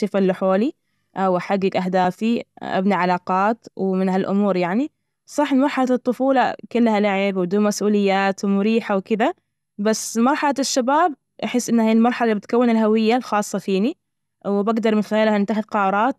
ال حولي و أحجج أهدافي، أبني علاقات، ومن هالأمور يعني صح، مرحلة الطفولة كلها لعب بدون مسؤوليات ومريحة وكده، بس مرحلة الشباب أحس إنها هي المرحلة بتكون الهوية الخاصة فيني وبجدر من خلالها نتخذ قرارات